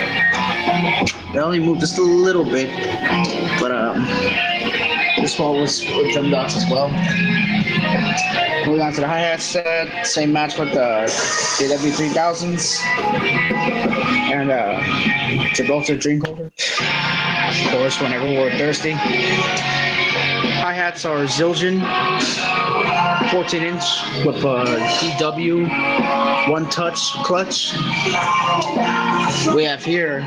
They only move just a little bit, but um. This one was with them dogs as well. Moving on to the hi-hat set, same match with the DW 3000s and uh, Gibraltar drink holder. Of course, whenever we're thirsty. Hi-hats are Zildjian, 14 inch with a uh, DW one touch clutch. We have here